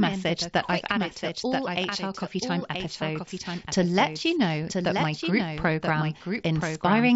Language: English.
in with a quick message that I've added to all HR Coffee Time episodes to let you know that my group program, Inspiring